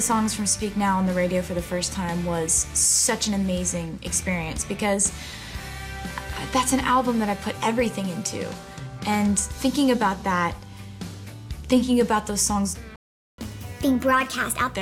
songs from Speak Now on the radio for the first time was such an amazing experience because that's an album that I put everything into. And thinking about that, thinking about those songs being broadcast out there